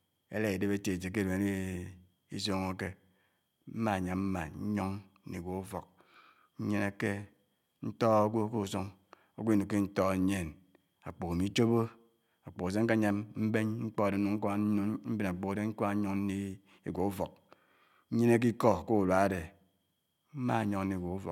élà èlèp èti èti kè èlim ádisiòngòkè mmá nyàm mmá nyòng ndi gwó ufók nyènèkè ntòhò ágwò kè usung ágwó inukwu intó nyèn ákpògò ámi ichòbò ákpògò sé nkè nyàm mbèn mkpò ádè Nung nkámá Nung mbèn ákpògò ádè nkámá nyóng ndi gwó ufòk nyènèkè ikó k'uruá ádè mmayòng ndi gwó ufòk